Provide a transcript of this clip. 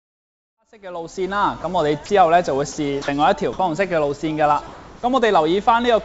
條黑色嘅路線啦，咁我哋之後咧就會試另外一條粉紅色嘅路線噶啦。咁我哋留意翻呢